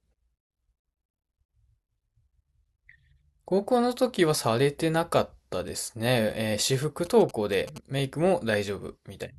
高校の時はされてなかったですね。えー私服登校でメイクも大丈夫みたい。な